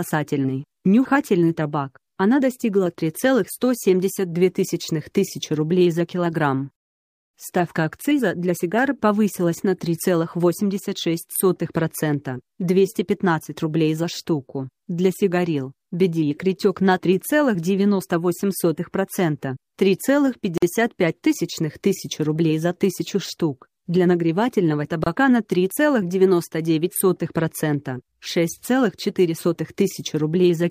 сосательный, нюхательный табак. Она достигла 3,172 тысяч рублей за килограмм. Ставка акциза для сигар повысилась на 3,86%, 215 рублей за штуку. Для сигарил, беди и критек на 3,98%, 3,55 тысячных тысяч рублей за тысячу штук. Для нагревательного табака на 3,99%, 6,4 тысяч рублей за